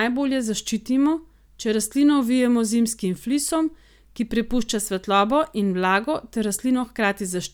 najbolje zaščitimo, če rastlino ovijemo z zimskim flisom, ki prepušča svetlobo in vlago ter rastlino hkrati